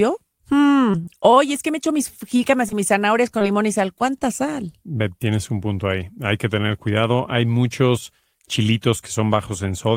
Hmm. Oye, es que me echo mis jícamas y mis zanahorias con limón y sal. ¿Cuánta sal? Tienes un punto ahí. Hay que tener cuidado. Hay muchos chilitos que son bajos en